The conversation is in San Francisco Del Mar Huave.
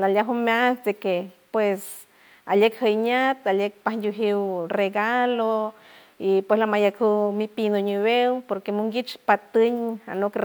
laj ujmiats de que pues ajliek jiniats ajlieck pajguium regalo y pues lamayaku mi pino ñiwew porque monguich patüñ anop